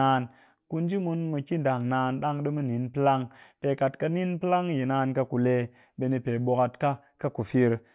naan ku nji mun muki ɗang naan ɗang ɗi mu nin plang pe kat ƙɨ nin plang yi naan ƙɨ ku le ɓe ni pe bwakat ka ƙɨ ku fir,